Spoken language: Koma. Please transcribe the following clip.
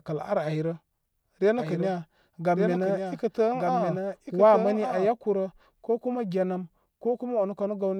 yakə ar ayrə. Ryə nə kə' mya gam mene i kə təə ən ə', ə' waa mani aa yakun ko kuma genəm, ko kuma wanu kanu gawni